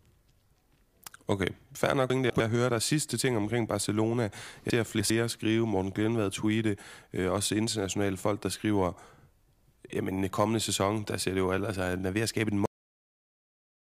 Okay, fair nok det jeg hører. Der sidste ting omkring Barcelona. Jeg ser flere skrive, Morten Glenvad tweete, øh, også internationale folk, der skriver, jamen i kommende sæson, der ser det jo altså, han er ved at skabe et